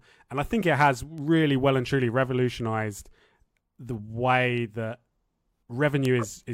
And I think it has really well and truly revolutionized the way that revenue is is